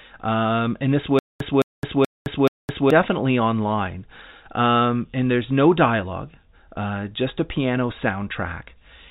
um, and this was definitely online. Um, and there's no dialogue, uh, just a piano soundtrack.